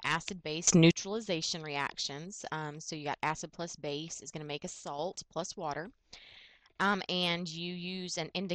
acid-base neutralization reactions. Um, so you got acid plus base is going to make a salt plus water, um, and you use an